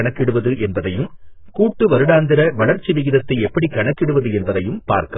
கணக்கிடுவது என்பதையும் கூட்டு வருடாந்திர வளர்ச்சி விகிதத்தை எப்படிக் கணக்கிடுவது என்பதையும் பார்க்கவும்.